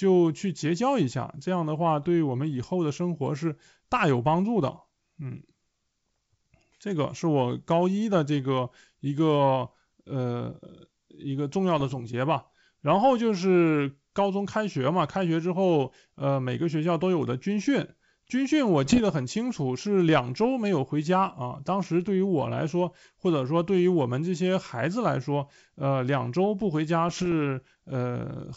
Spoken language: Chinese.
就去结交一下。这样的话，对我们以后的生活是大有帮助的。嗯，这个是我高一的这个一个呃一个重要的总结吧。然后就是高中开学嘛，开学之后，呃，每个学校都有的军训。军训我记得很清楚，是两周没有回家啊。当时对于我来说，或者说对于我们这些孩子来说，呃，两周不回家是呃